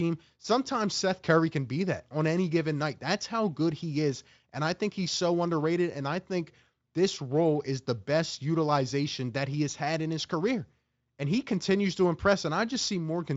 team, sometimes Seth Curry can be that on any given night. That's how good he is. And I think he's so underrated. And I think this role is the best utilization that he has had in his career. And he continues to impress. And I just see more